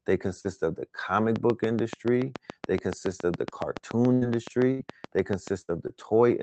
they consist of the comic book industry, they consist of the cartoon industry, they consist of the toy